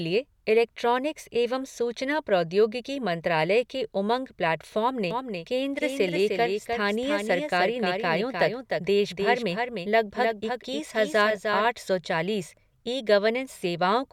लिए, इलेक्ट्रिॉनिक्स एवं सूचना प्रौद्योगिकी मंत्रालय के उमंग प्लैटफ़ॉर्म ने केंद्र से लेकर स्थानीय सरकारी निकायों तक देश भर में लगभग इक्कीस हज़ार आठ सौ चालीस ई गवर्नेंस सेवाओं